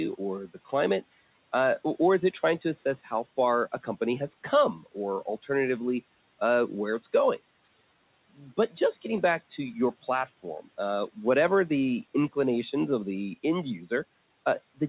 or the climate? Uh, or is it trying to assess how far a company has come or alternatively uh, where it's going? But just getting back to your platform, uh, whatever the inclinations of the end user, uh, the